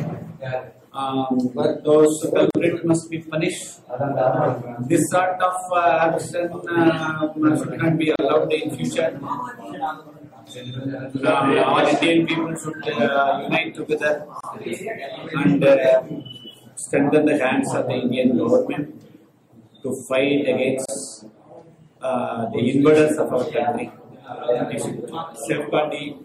Um, but those culprits must be punished. This sort of uh, action uh, should not be allowed in future all Indian people should uh, unite together and uh, strengthen the hands of the Indian government to fight against uh, the invaders of our country. We should safeguard the